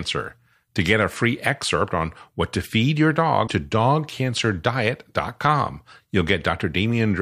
cancer. To get a free excerpt on what to feed your dog, to dogcancerdiet.com. You'll get Dr. Demian